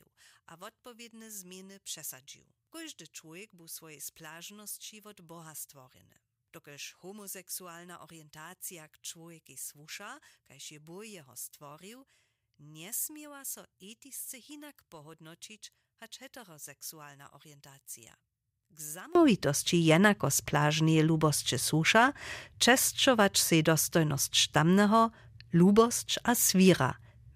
a odpowiednie zmiany przesadził. Każdy człowiek był swojej splażności od Boha stworzony. Dokelż homoseksualna orientacja k człowieki słusza, każ je Bóg jeho stworzył, nie so etisce hinak pohodnoczyć, acz heteroseksualna orientacja k zamowitosti jenako z plážnej susza, suša, čestčovač si dostojnost štamného, ľubosť a svíra,